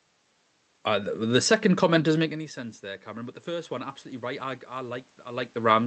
Uh, the, the second comment doesn't make any sense there, Cameron. But the first one, absolutely right. I, I like I like the Ramsey